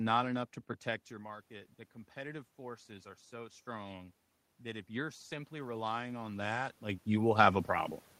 not enough to protect your market. The competitive forces are so strong that if you're simply relying on that, like you will have a problem.